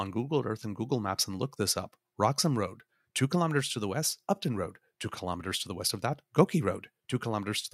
on Google Earth and Google Maps and look this up. Roxham Road, two kilometers to the west, Upton Road, Two kilometers to the west of that, Goki Road. Two kilometers to the